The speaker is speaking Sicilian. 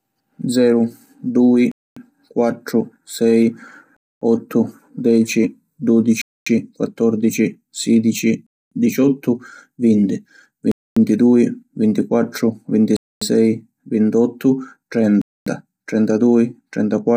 Zeru, Dui, Quattru, Sei, Ottu, Deci, Dudici, Quattordici, Sidici, Diciottu, Vinti, Vintidui, Vintiquattru, Vintisei, Vintottu, Trenta, Trentadui, Trentaquattru,